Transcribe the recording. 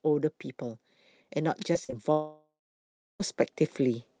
older people and not just involve retrospectively